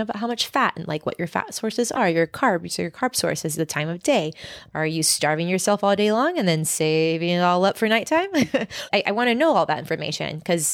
about how much fat and like what your fat sources are, your carbs, so your carb sources, the time of day. Are you starving yourself all day long and then saving it all up for nighttime? I, I want to know all that information because